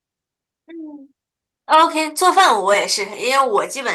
嗯，OK，做饭我也是，因为我基本